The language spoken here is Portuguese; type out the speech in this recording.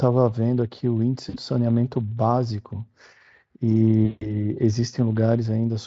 tava vendo aqui o índice do saneamento básico e existem lugares ainda,